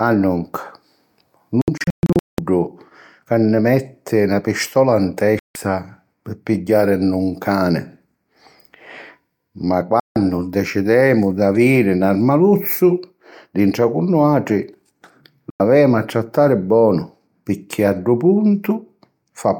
Annunca, nun c'è nuddu ca ni metti na pistola 'n testa pi pigghiàrini un cani, ma quannu decidemu d'aviri 'n armaluzzu dintra cu nuàutri, l'avemu a trattari bonu, picchì a ddu puntu fa